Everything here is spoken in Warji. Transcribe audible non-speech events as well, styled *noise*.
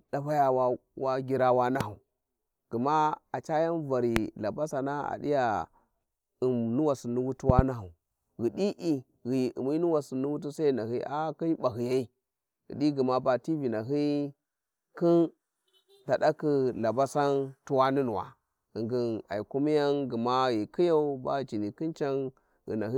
affidataya we wa gira wa nahaya chayon var Labasana a dija u'n ni wassinni with wa nahau ghi dii ghi ghu u`mi ni wassinni wuti sai ghi nahyì khin p`a hyiyai *noise* ghidi gma ba ti vinshy kum *noise* Uhaalakni Labasan tuwa huru wa ghingin ai kumiyan gma ghi khiyarm baghi Ba ghi cini khin can ghi chi nahyi